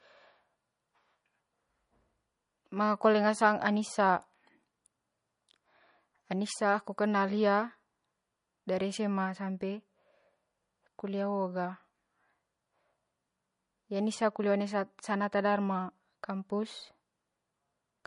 manga kole ngasang anisa anisa aku kenal hia dari esema sampe kulia ho'o ga hi anisa kulia one sadar sanata darma kampus